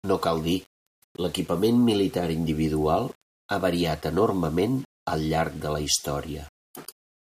No cal dir, l'equipament militar individual ha variat enormement al llarg de la història.